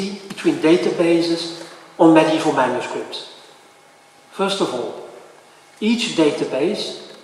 between databases on medieval manuscripts? First of all, each database